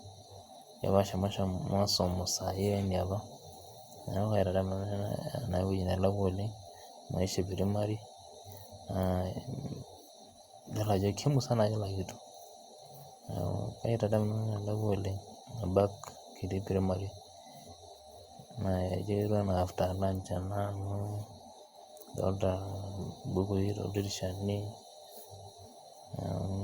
kepaasha masomo ee saa hii alang' ene apa neeku kaitadamu nanu ena ewoji nelakwa oleng maisha e CS[primary]CS dolita ajo kemusana CS[kila kitu]CS kaitadamu naa enelakwa oleng' CS[back]CS kitii primary ketiu enaa CS[after lunch]CS ena amu dolita im'bukui CS[dirisha]CS neeku